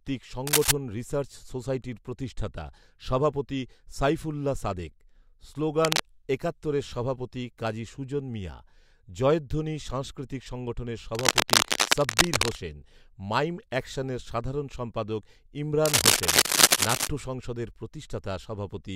ভিত্তিক সংগঠন রিসার্চ সোসাইটির প্রতিষ্ঠাতা সভাপতি সাইফুল্লাহ সাদেক, স্লোগান একাত্তরের সভাপতি কাজী সুজন মিয়া, জয়ধ্বনি সাংস্কৃিতক সংগঠনের সভাপতি সাব্বির হোসেন, মাইম অ্যাকশনের সাধারণ সম্পাদক ইমরান হোসেন, নাট্যসংসদের প্রতিষ্ঠাতা সভাপতি